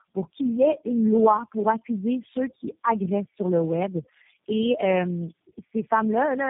pour qu'il y ait une loi pour accuser ceux qui agressent sur le web. Et euh, ces femmes-là, là,